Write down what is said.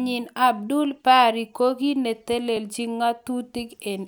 Abdul Bari ko ki neteleljin ngatutik eng